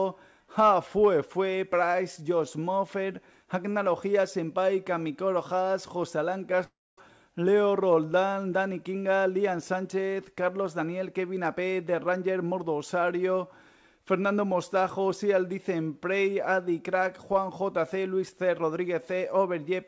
Fue Fue, Price, Josh Moffer, Agnalogía, Senpai, Kamikoro Haas, Josalán Castro, Leo Roldán, Dani Kinga, Lian Sánchez, Carlos Daniel, Kevin AP, The Ranger, Mordo Osario, Fernando Mostajo, Sial Dicen Prey, Adi Crack, Juan JC, Luis C. Rodríguez C, Over